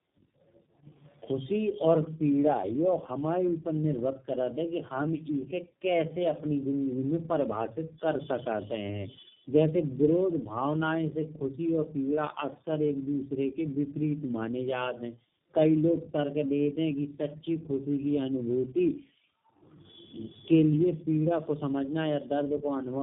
ख़ुशी और पीड़ा यो हमाए ऊपर निर्भर करता है। कि हम एकहे कैसे अपनी जिंदगी में कैसे परिभाषित कर सकत हैं। जैसे विरोध भावना जैसे ख़ुशी और पीड़ा अक्सर एक दूसरे के विपरीत माने जात हैं। कई लोग तर्क देते हैं कि सच्ची ख़ुशी की अनुभूति के लिए पीड़ा। और दर्द का अनुभव